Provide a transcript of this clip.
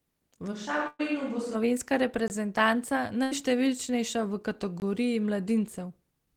V Šamorinu bo slovenska reprezentanca najštevilčnejša v kategoriji mladincev.